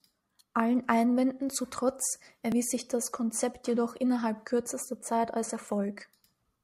Allen Einwänden zum Trotz erwies sich das Konzept jedoch innerhalb kürzester Zeit als Erfolg.